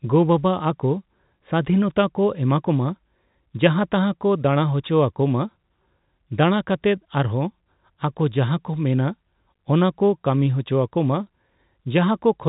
ᱜᱚ ᱵᱟᱵᱟ ᱟᱠᱚ ᱥᱟᱫᱷᱤᱱᱚᱛᱟ ᱠᱚ ᱮᱢᱟ ᱠᱚᱢᱟ ᱾ ᱡᱟᱦᱟᱸ ᱛᱟᱦᱟᱸ ᱠᱚ ᱫᱟᱬᱟ ᱦᱚᱪᱚ ᱟᱠᱚᱢᱟ ᱾ᱫᱟᱬᱟ ᱠᱟᱛᱮᱫ ᱟᱨᱦᱚᱸ ᱟᱠᱚ ᱡᱟᱦᱟᱸ ᱠᱚ ᱢᱮᱱᱟ ᱚᱱᱟ ᱠᱚ ᱠᱟᱹᱢᱤ ᱦᱚᱪᱚᱣᱟᱠᱚᱢᱟ ᱾ᱡᱟᱦᱟᱸ ᱠᱚ